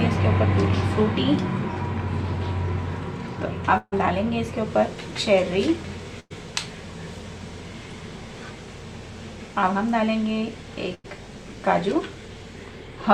हूँ इसके ऊपर फ्रूटी तो अब हम डालेंगे इसके ऊपर चेरी अब हम डालेंगे एक काजू